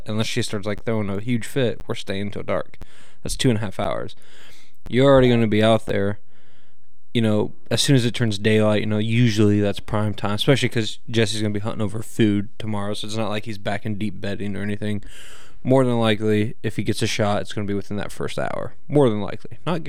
unless she starts like throwing a huge fit, we're staying until dark. That's two and a half hours. You're already going to be out there. You know, as soon as it turns daylight, you know, usually that's prime time, especially because Jesse's going to be hunting over food tomorrow. So it's not like he's back in deep bedding or anything. More than likely, if he gets a shot, it's going to be within that first hour. More than likely, not.